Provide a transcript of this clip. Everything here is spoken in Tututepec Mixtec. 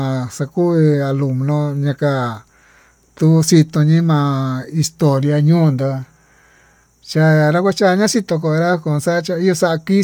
xakui alumno ya'a ká tuxii tuñii ma'a historia yondó cha'a ña kuachaña chikonro ñako'ó noxachia ixakixi